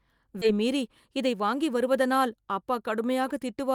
மீறி இதை வாங்கி வருவதனால் அப்பா கடுமையாக திட்டுவாரோ..